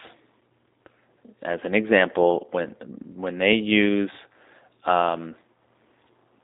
as an example, when when they use um,